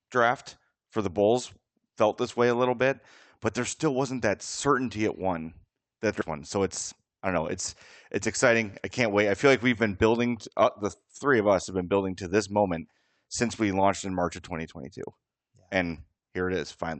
draft for the Bulls felt this way a little bit, but there still wasn't that certainty at one that there one. So it's I don't know. It's it's exciting. I can't wait. I feel like we've been building. To, uh, the three of us have been building to this moment since we launched in March of 2022, yeah. and here it is finally.